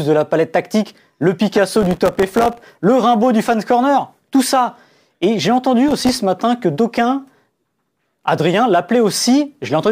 de la palette tactique, le Picasso du top et flop, le Rimbaud du fan corner, tout ça. Et j'ai entendu aussi ce matin que d'aucuns, Adrien l'appelait aussi, je l'ai entendu